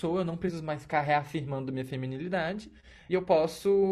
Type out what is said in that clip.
sou, eu não preciso mais ficar reafirmando minha feminilidade, e eu posso